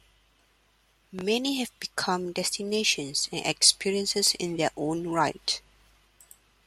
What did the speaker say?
Many have become destinations and experiences in their own right.